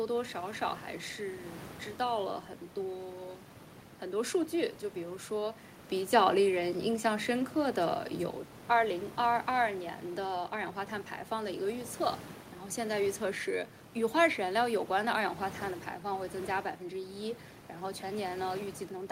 多少少还是知道了很多很多数据。就比如说，比较令人印象深刻的有二零二二年的二氧化碳排放的一个预测。然后现在预测是与化石燃料有关的二氧化碳的排放会增加百分之一，然后全年呢预计能